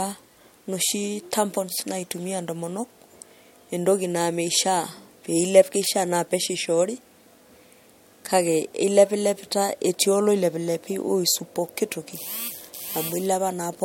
inoshi tampoon naitumia ntomonok entoki naa mishaa peilep, kishaa naa pesho ishoori, kake ilepiepitae otii oloilepilepi oihusu pooki toki amu ilepa naa